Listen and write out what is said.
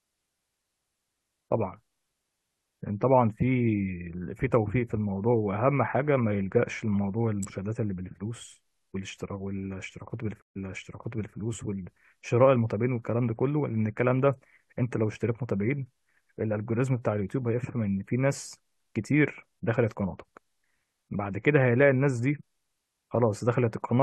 طبعا لأن طبعا في في توفيق في الموضوع واهم حاجة ما يلجأش لموضوع المشاهدات اللي بالفلوس والاشتراك والاشتراكات بالفلوس والشراء المتابعين والكلام ده كله لان الكلام ده انت لو اشتريت متابعين الالجوريزم بتاع اليوتيوب هيفهم ان في ناس كتير دخلت قناتك بعد كده هيلاقي الناس دي خلاص دخلت القناة